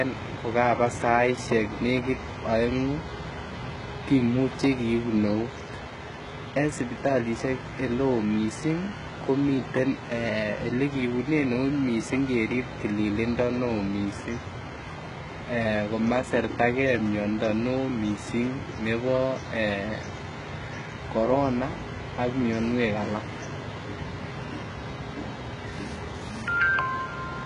kokaba saishek oengu kimuche kiun neut en sipitalishek ele oo missing komiten ole kiunen eut missing kerib tilililndo ne oo missing koma sertagee miondo ne oo missing nebo korona ak mionwek alak